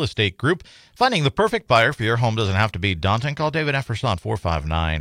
Estate Group. Finding the perfect buyer for your home doesn't have to be daunting. Call David F. Versant 459